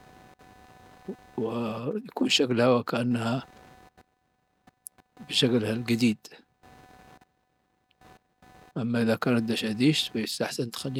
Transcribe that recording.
ويكون شكلها كأنها بشكلها الجديد أما إذا كانت دشاديش فيستحسن